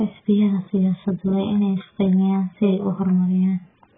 Xisbiyada siyaasaddu waa inay is qiimeeyaan si ay u horumariyaan.